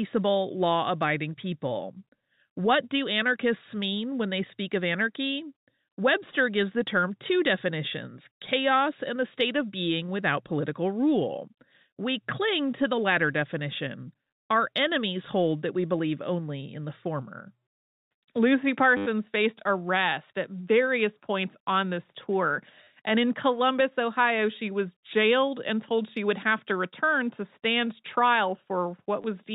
peaceable, law-abiding people. What do anarchists mean when they speak of anarchy? Webster gives the term two definitions chaos and the state of being without political rule. We cling to the latter definition. Our enemies hold that we believe only in the former. Lucy Parsons faced arrest at various points on this tour. And in Columbus, Ohio, she was jailed and told she would have to return to stand trial for what was